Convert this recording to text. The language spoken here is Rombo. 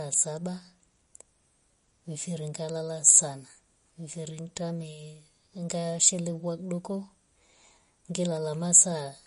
saba mfiri ngalala sana. Mfiri inktome nga shelewa kidoko ngelala masaa